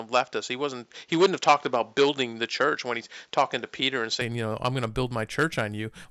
have left us he wasn't he wouldn't have talked about building the church when he's talking to peter and saying you know i'm going to build my church on you